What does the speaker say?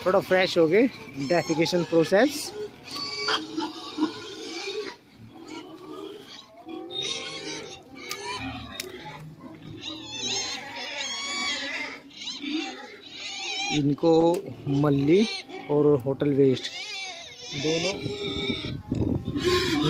थोड़ा फ्रेश हो गए डेफिकेशन प्रोसेस इनको मल्ली और होटल वेस्ट दोनों